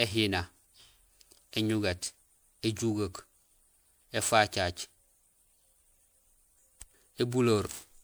éhina, éñugéét, jugeek, éfacaac, ébuleer,